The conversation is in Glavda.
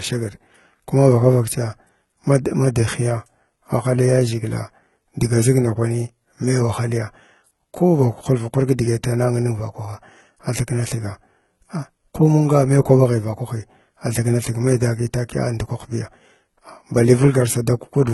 shagr kama vafa vaktsa ma madighiya aghala taʒhiglaa diga zig ndakwani mai wahaliya ko ban hwfa kara kidigit mnang ning vakwaha athikna thiga a ko nunga main kunbaghi vakarhi a thikna mai thing tzkiya a ndukwahbi bali vulgar sadak kmdah